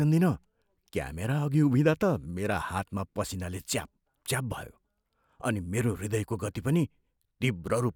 दिन क्यामेरा अघि उभिँदा त मेरा हातमा पसिनाले च्यापच्याप भयो अनि मेरो हृदयको गति पनि तीव्र